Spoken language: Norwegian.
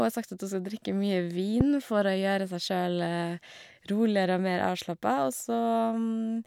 har sagt at hun skal drikke mye vin for å gjøre seg sjøl roligere og mer avslappa, og så